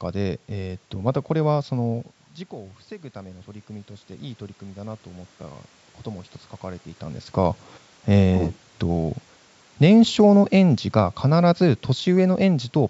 で、えー、とまたこれはその事故を防ぐための取り組みとしていい取り組みだなと思ったことも一つ書かれていたんですが、えー、と、年少の園児が必ず年上の園児と